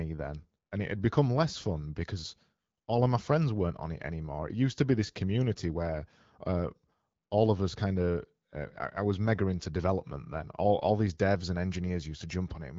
me then. And it had become less fun because all of my friends weren't on it anymore. It used to be this community where uh, all of us kind of uh, I was mega into development then. All all these devs and engineers used to jump on it and